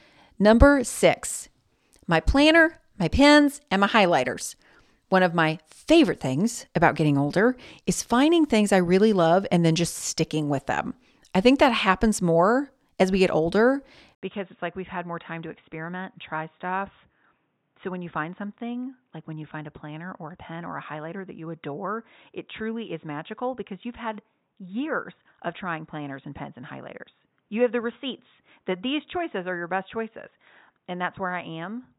Number six, my planner, my pens, and my highlighters. One of my favorite things about getting older is finding things I really love and then just sticking with them. I think that happens more as we get older because it's like we've had more time to experiment and try stuff. So when you find something, like when you find a planner or a pen or a highlighter that you adore, it truly is magical because you've had years of trying planners and pens and highlighters. You have the receipts that these choices are your best choices. And that's where I am